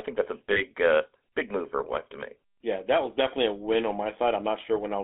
think that's a big, big move for a wife to make. Yeah, that was definitely a win on my side. I'm not sure when I'll